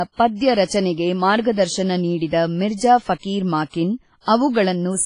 ಪದ್ಯರಚನೆಗೆ ಮಾರ್ಗದರ್ಶನ ನೀಡಿದ ಮಿರ್ಜಾ ಫಕೀರ್ ಮಾಕಿನ್, ಅವುಗಳನ್ನು